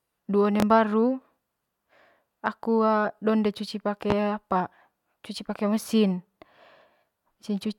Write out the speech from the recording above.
du one mbaru aku donde pake apa cuci pake mesin mesin